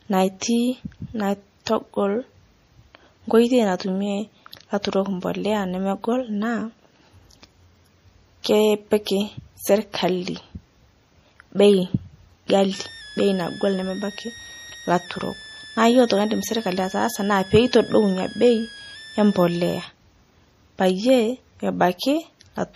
natii naitogol koitei natume laturok mbolea nemegol naa keepik serkali, bei ghali bei nagol nemebaki laturok. Naa yuolo ntoki naidim serkali ataasa naa peitodou nia bei embolea, payee, ebaki